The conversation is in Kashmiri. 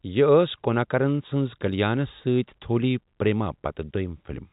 یہِ ٲس كوٗناكرن سٕنز كلیانس سۭتۍ تھولی پریما پتہٕ دویِم فِلم ۔